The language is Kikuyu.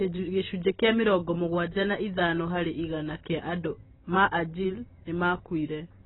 gĩcunjĩ kĩa mĩrongo mũgwanja na ithano varĩ igana kĩa andũ ma Wajir nĩ maakuire